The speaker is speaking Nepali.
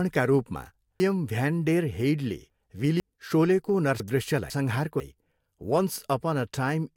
रूपमा, विलियम भ्यान डेर हेइडले सोलेको नरसंहारको दृश्यलाई वन्स अपन अ टाइम